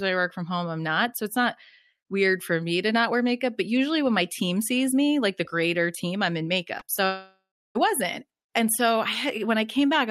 when I work from home I'm not. So it's not weird for me to not wear makeup. But usually when my team sees me, like the greater team, I'm in makeup. So wasn't. And so I, when I came back, I